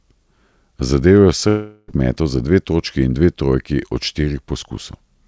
Zadel je vseh metov za dve točki in dve trojki od štirih poskusov.